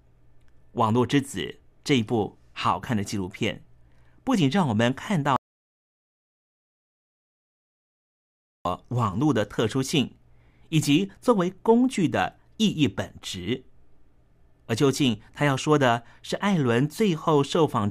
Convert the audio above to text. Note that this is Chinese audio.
网络之子》这一部好看的纪录片，不仅让我们看到索网络的特殊性，以及作为工具的意义本质。而究竟他要说的是艾伦最后受访